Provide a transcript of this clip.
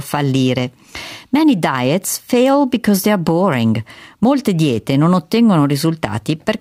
fallire. Many diets fail because they are boring. Molte diete non ottengono risultati perché